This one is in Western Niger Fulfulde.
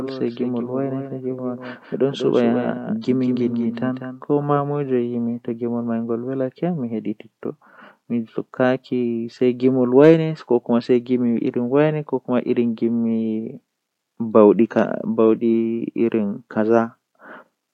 njijjigiri ngoodi ɓuri njogoreeteeɗi.